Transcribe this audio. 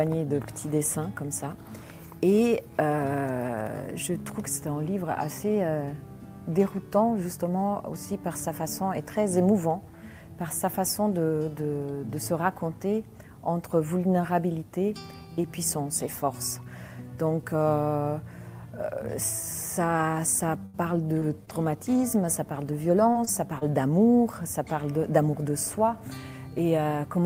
de petits dessins comme ça. Et euh, je trouve que c'est un livre assez euh, déroutant, justement, aussi par sa façon, et très émouvant, par sa façon de, se raconter entre vulnérabilité et puissance et force. Donc, euh, ça, ça, parle de traumatisme, ça parle de violence, ça parle d'amour, ça parle d'amour de, soi. Et euh, comment